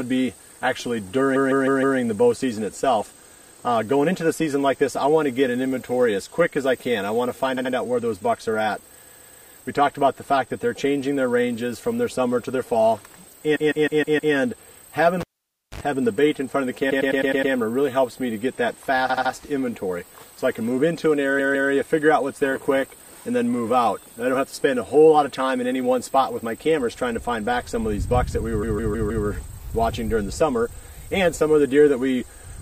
be actually during the bow season itself. Uh, going into the season like this, I want to get an inventory as quick as I can. I want to find out where those bucks are at. We talked about the fact that they're changing their ranges from their summer to their fall, and having having the bait in front of the camera really helps me to get that fast inventory. So I can move into an area, figure out what's there quick, and then move out. And I don't have to spend a whole lot of time in any one spot with my cameras trying to find back some of these bucks that we were watching during the summer and some of the deer that we